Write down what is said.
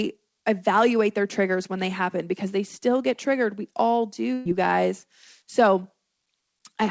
They evaluate their triggers when they happen because they still get triggered. We all do, you guys. So I